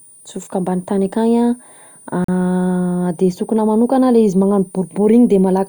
mitsofoka ambany tany akagny an, de sokona manokana le izy magnano boribory iny de malaky